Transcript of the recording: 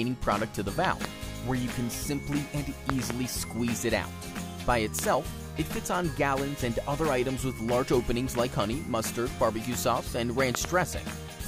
product to the valve where you can simply and easily squeeze it out. By itself, it fits on gallons and other items with large openings like honey, mustard, barbecue sauce, and ranch dressing.